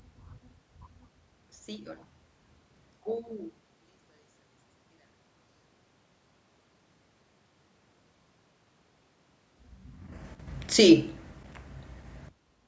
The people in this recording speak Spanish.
Sí o no. Uh, listo, listo, listo. Tírala. Sí.